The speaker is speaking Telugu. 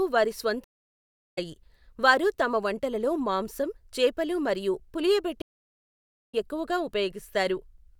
వారి స్వంత ఉన్నాయి, వారు తమ వంటలలో మాంసం, చేపలు మరియు పులియబెట్టిన ఎక్కువగా ఉపయోగిస్తారు.